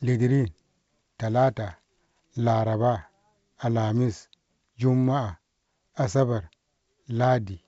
litinin, talata, laraba, alamis, jummu'a, asabar, ladi